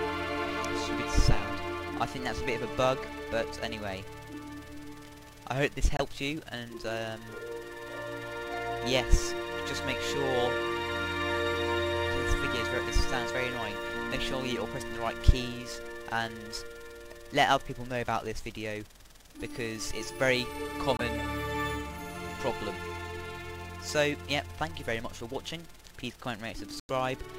I think that's a bit of a bug, but anyway. I hope this helped you, and um, yes, just make sure, this figure this sounds very annoying, make sure you're pressing the right keys, and let other people know about this video, because it's a very common problem. So, yeah, thank you very much for watching, please comment, rate, subscribe,